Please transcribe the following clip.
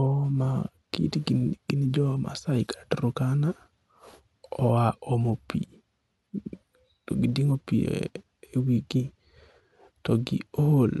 ma kitgi en Maasai kata Turkana oa omo pi. To giting'o pi e wigi to giol,